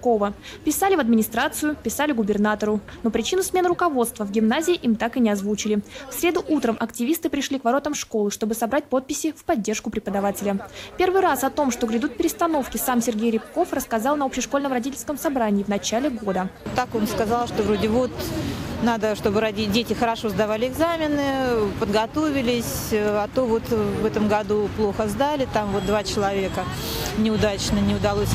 Рябкова. Писали в администрацию, писали губернатору. Но причину смены руководства в гимназии им так и не озвучили. В среду утром активисты пришли к воротам школы, чтобы собрать подписи в поддержку преподавателя. Первый раз о том, что грядут перестановки, сам Сергей Рябков рассказал на общешкольном родительском собрании в начале года. Так он сказал, что вроде вот надо, чтобы дети хорошо сдавали экзамены, подготовились, э, а то вот в этом году плохо сдали, там вот два человека неудачно, не удалось